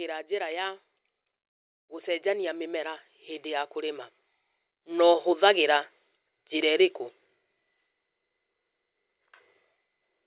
question only